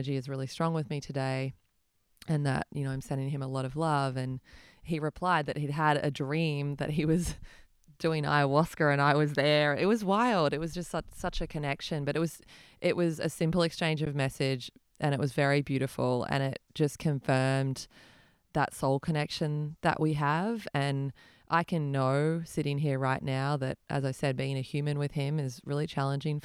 is really strong with me today and that you know I'm sending him a lot of love and he replied that he'd had a dream that he was doing ayahuasca and I was there it was wild it was just such, such a connection but it was it was a simple exchange of message and it was very beautiful and it just confirmed that soul connection that we have and I can know sitting here right now that as I said being a human with him is really challenging